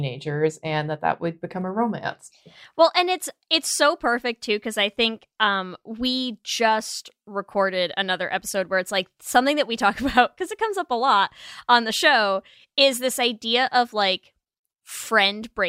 teenagers and that that would become a romance. Well, and it's it's so perfect too cuz I think um we just recorded another episode where it's like something that we talk about cuz it comes up a lot on the show is this idea of like friend